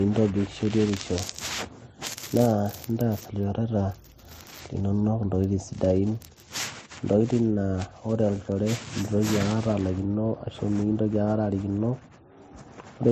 piintobik shoruetisho naa intaas ilchoreta linonok intokitin sidain intokitin naa wore olchore mitoki aikata alaikino ashu mikintoki akata arikino ore